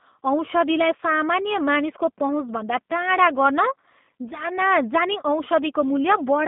औषधिलाई सामान्य मानिसको पहुँचभन्दा टाढा गर्न जानाजानी औषधिको मूल्य